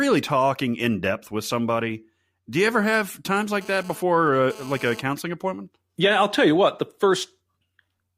really talking in depth with somebody. Do you ever have times like that before, uh, like a counseling appointment? Yeah, I'll tell you what, the first